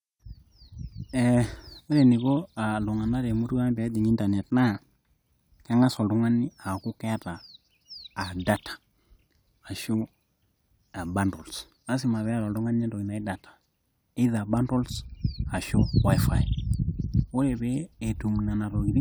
Eeh ore eneiko aa iltung'anak temurua ang peejing internet naa keng'as oltung'ani aaku keeta aa data ashuu bundles lazima peeta oltung'ani entoki naji data either bundles ashuu wifi ore pee etum nena tokitin